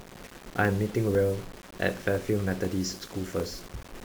I am meeting Ruel at Fairfield Methodist School first